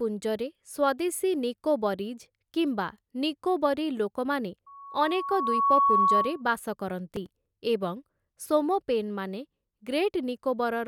ଦ୍ୱୀପପୁଞ୍ଜରେ, ସ୍ୱଦେଶୀ ନିକୋବରିଜ୍ କିମ୍ବା ନିକୋବରୀ ଲୋକମାନେ ଅନେକ ଦ୍ୱୀପପୁଞ୍ଜରେ ବାସ କରନ୍ତି ଏବଂ ଶୋମପେନ୍‌ମାନେ ଗ୍ରେଟ୍ ନିକୋବରର